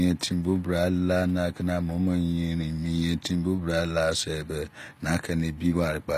timi bo bra lakena momo eyerin mie timi bo bra lasi na kene kembele kpo